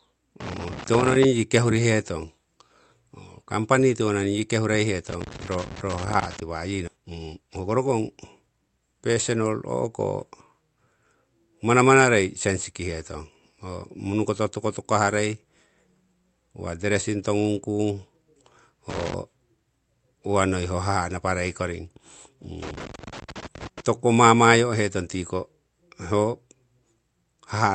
tiwononing yi kehurihetong, company tiwoning yi kehureihetong ro haha' tiwa'yi Hoko rokong personal ho'ko manamanarei sengsikihetong ho munukoto tukotukoharei, uwa dressing tongungkung, ho uwa noi ho haha' naparei koring tokuko mamayo'hetong ho haha'